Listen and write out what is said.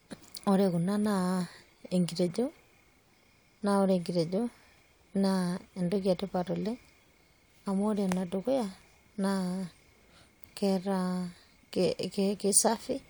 ore kuna naa enkitejo, naa ore enkitejo naa entoki etipat oleng. amu ore enedukuya naa kisafi,